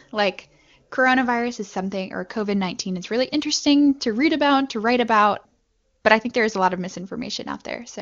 like coronavirus is something, or COVID 19 is really interesting to read about, to write about, but I think there is a lot of misinformation out there. So